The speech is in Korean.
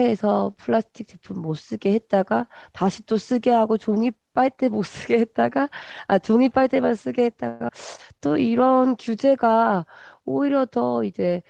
실내에서 플라스틱 제품 못 쓰게 했다가 다시 또 쓰게 하고 종이 빨대 못 쓰게 했다가 아 종이 빨대만 쓰게 했다가 또 이런 규제가 오히려 더 이제